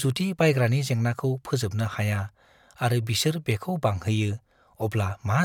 जुदि बायग्रानि जेंनाखौ फोजोबनो हाया आरो बिसोर बेखौ बांहोयो, अब्ला मा